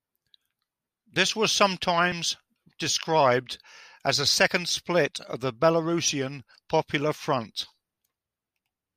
This was sometimes described as a "second split" of the Belarusian Popular Front.